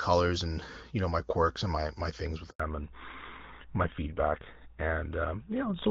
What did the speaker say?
colors and you know my quirks and my my things with them and my feedback and um, you know it's to